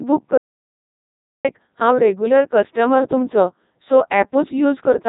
book लायक, हांव regular customer तुमचो, so एपूच यूज करतां